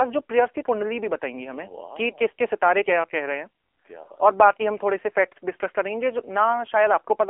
पास जो प्लेयर्स की कुंडली भी बताएंगी हमें कि किसके सितारे क्या कह रहे हैं और बाकी हम थोड़े से फैक्ट्स डिस्कस करेंगे जो ना शायद आपको पता